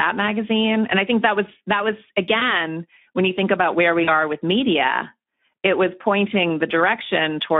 that magazine and i think that was that was again when you think about where we are with media it was pointing the direction towards